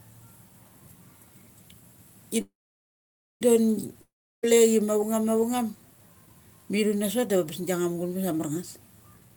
ngi don, ngi don valek a chi mavang num, mava ngum, mi thu nasot dam bes giang nga mugun bes am mar ngas.